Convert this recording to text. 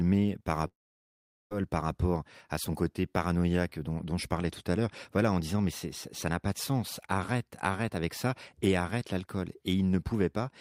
calmer par l'alcool, par rapport à son côté paranoïaque dont, je parlais tout à l'heure. Voilà, en disant mais ça n'a pas de sens, arrête, arrête avec ça et arrête l'alcool. Et il ne pouvait pas.